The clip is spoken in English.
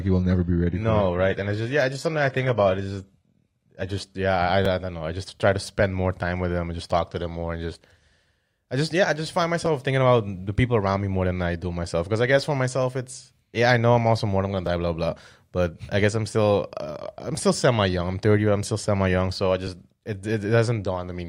likely will never be ready. No, right? And it's just yeah, it's just something I think about. It's just I just yeah I, I don't know I just try to spend more time with them and just talk to them more and just I just yeah I just find myself thinking about the people around me more than I do myself because I guess for myself it's yeah I know I'm also more I'm gonna die blah blah but I guess I'm still uh, I'm still semi young I'm 30 I'm still semi young so I just it, it does not dawn on me